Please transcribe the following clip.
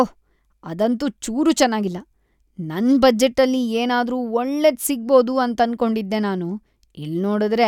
ಓಹ್, ಅದಂತೂ ಚೂರೂ ಚೆನ್ನಾಗಿಲ್ಲ. ನನ್ ಬಜೆಟ್ಟಲ್ಲಿ ಏನಾದ್ರೂ ಒಳ್ಳೇದ್ ಸಿಗ್ಬೋದು ಅಂತನ್ಕೊಂಡಿದ್ದೆ ನಾನು. ಇಲ್ನೋಡುದ್ರೆ